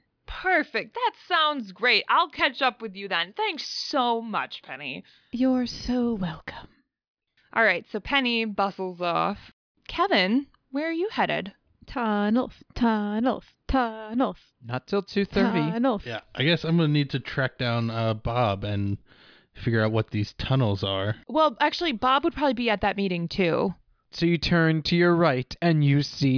Perfect. That sounds great. I'll catch up with you then. Thanks so much, Penny. You're so welcome. All right, so Penny bustles off. Kevin, where are you headed? Tunnels, tunnels, tunnels. Not till 2.30. Tunnels. Yeah, I guess I'm going to need to track down uh, Bob and figure out what these tunnels are. Well, actually, Bob would probably be at that meeting too. So you turn to your right and you see